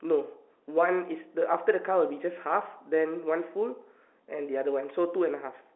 no one is the after the car will be just half then one full and the other one so two and a half